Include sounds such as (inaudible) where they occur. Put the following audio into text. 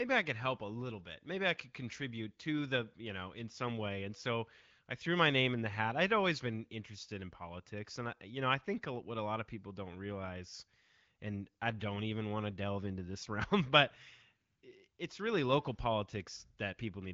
I could help a little bit. Maybe I could contribute to the, you know, in some way. And so I threw my name in the hat. I'd always been interested in politics, and I, you know, I think what a lot of people don't realize, and I don't even want to delve into this (laughs) realm, but it's really local politics that people need